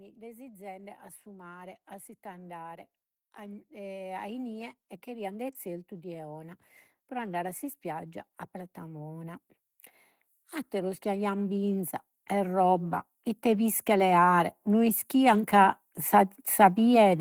dezzidende a su mare, a sich'andare a a inie e cherian de zertu die ona, pro andare a s'ispiaggia a Platamona. Atteros chi aian binza e roba, ite pische leare no ischian ca sa- sa